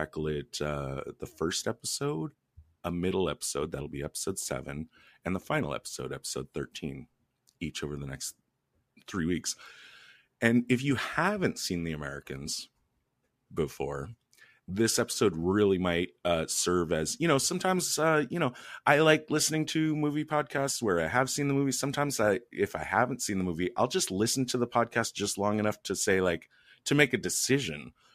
tackle it uh, the first episode, a middle episode, that'll be episode seven, and the final episode, episode 13, each over the next three weeks. And if you haven't seen The Americans before, this episode really might uh, serve as you know sometimes uh, you know i like listening to movie podcasts where i have seen the movie sometimes i if i haven't seen the movie i'll just listen to the podcast just long enough to say like to make a decision